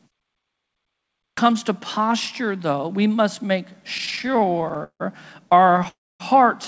comes to posture, though, we must make sure our hearts